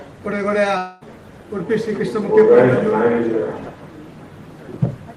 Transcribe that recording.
ಉಡುಪಿ ಶ್ರೀಕೃಷ್ಣ ಮುಖ್ಯ